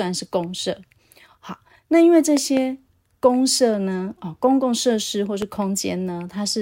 算是公社。好，那因为这些公社呢，哦，公共设施或是空间呢，它是